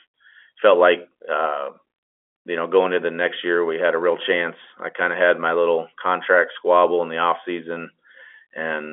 felt like uh, you know going into the next year we had a real chance. I kind of had my little contract squabble in the off season, and